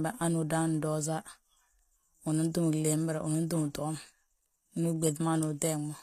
hanu udan doosa, unan túm glimbire, unan túm toom. Ndu wi ɓéŧ mo hanu uteeg mo